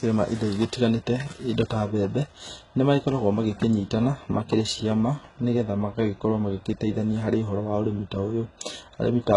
indo igĩtiganĩte; indo ta mbembe, nĩmagĩkoragwo magĩkĩnyitana makĩrĩ ciama, nĩgetha magagĩkorwo magĩgĩteithania harĩ ũhoro wa ũrĩmi ta ũyũ. Arĩmi ta